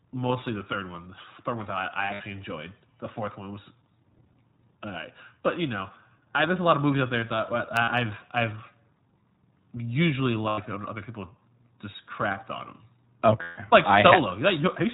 Mostly the third one. The third one that I, I actually enjoyed. The fourth one was all right. But you know, I, there's a lot of movies out there that I've I've usually like when other people just crapped on him. Okay. Like I Solo. Ha- have you